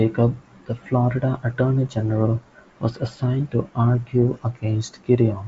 Jacob, the Florida Attorney General, was assigned to argue against Gideon.